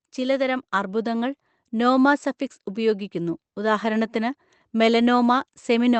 ചിലതരം അർബുദങ്ങൾ, നോമ സഫിക്സ് ഉപയോഗിക്കുന്നു, ഉദാഹരണത്തിന് മെലനോമ, സെമിനോമ